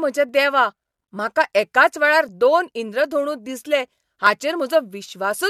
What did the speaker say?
म्हज्या देवा, म्हाका एकाच वेळार दोन इंद्रधोणू दिसले हाचेर म्हजो विश्वासच